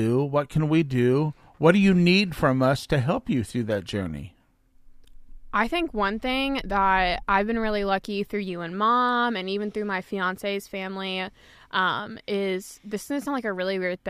do? What can we do? What do you need from us to help you through that journey? I think one thing that I've been really lucky through you and mom, and even through my fiance's family, um, is this is not sound like a really weird